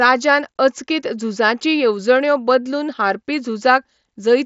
राजान अचकीत झुजाचीं येवजण्यो बदलून हारपी झुजाक